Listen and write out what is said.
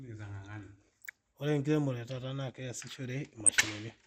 ore enkiremore e taata naa keesishore imashinini